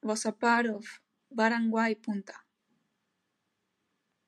was a part of barangay Punta.